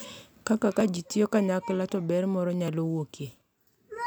Kaka ka ji tiyo kanyakla to ber moro nyalo wuokye.